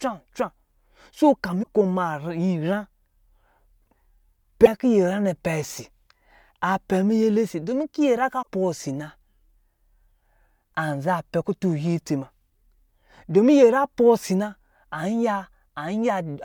cwan, cwan. Soo kamin kɔ̄ ɔ ma ri nyinyra, pɛ ki yinyra nɛ pɛ si, a pɛ miyɛlɛ si. Dɔmin ki nyinyra ka pɔɔ si na, an za pɛ kutu iyuwɔ itsi ma. Dɔmin nyɛra pɔɔ si na, an yiya an yiya